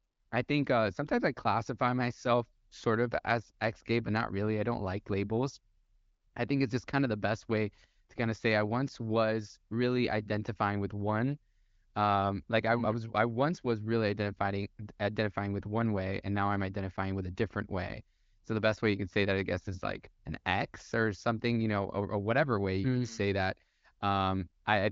I think uh, sometimes I classify myself sort of as ex gay, but not really. I don't like labels. I think it's just kind of the best way to kind of say I once was really identifying with one. Um, like I, I, mm-hmm. was, I once was really identifying identifying with one way, and now I'm identifying with a different way. So the best way you can say that, I guess, is like an X or something, you know, or, or whatever way you mm-hmm. say that. Um, I, I,